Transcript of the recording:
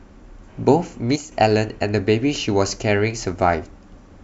both miss Allen and the baby she was carrying survived